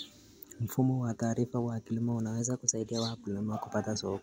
Mfumo wa taarifa wa kilimo unaweza kusaidia wakulima kupata soko.